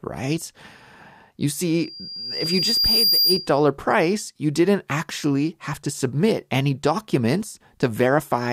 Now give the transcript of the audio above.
right? You see, if you just paid the $8 price, you didn't actually have to submit any documents to verify